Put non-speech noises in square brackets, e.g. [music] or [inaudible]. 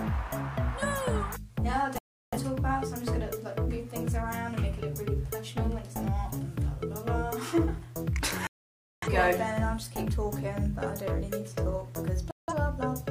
[gasps] No! Yeah, I don't talk about, so I'm just going to like move things around and make it look really professional when it's not, and blah blah blah. go. Then I'll just keep talking, but I don't really need to talk because blah blah blah blah.